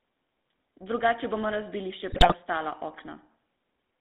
Drugače bomo razbili še preostala okna!